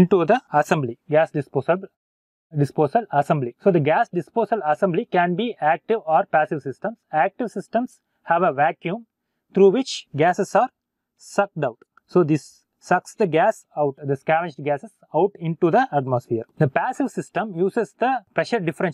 into the assembly, gas disposal disposal assembly. So the gas disposal assembly can be active or passive systems. Active systems have a vacuum through which gases are sucked out. So this sucks the gas out, the scavenged gases out into the atmosphere. The passive system uses the pressure differential